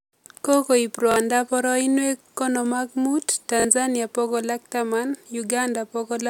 Kikoib Rwanda poroinwek konom ak mut, Tanzania bogol ak taman, Uganda bogol